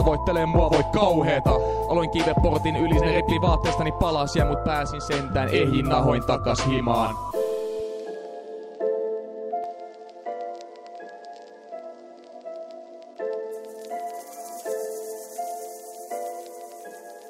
tavoittelee mua voi kauheeta. Aloin kiive portin yli, ne repi vaatteestani palasia, mut pääsin sentään ehjin nahoin takas himaan.